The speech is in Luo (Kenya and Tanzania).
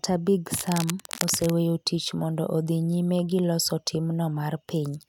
kata Big Sam, oseweyo tich mondo odhi nyime giloso timno mar piny.